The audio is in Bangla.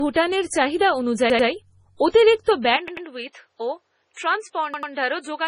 ভুটানের চাহিদা অনুযায়ী অতিরিক্ত ব্যান্ডউইডথ ও ট্রান্সপন্ডারও যোগান দেওয়া হবে।